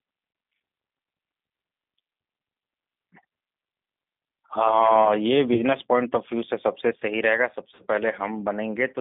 हाँ ये business point of view से सबसे सही रहेगा सबसे पहले हम बनेंगे तो